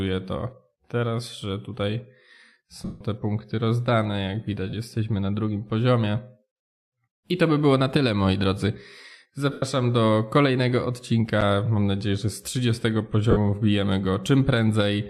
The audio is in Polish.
to teraz, że tutaj są te punkty rozdane. Jak widać, jesteśmy na drugim poziomie. I to by było na tyle, moi drodzy. Zapraszam do kolejnego odcinka. Mam nadzieję, że z 30 poziomu wbijemy go czym prędzej.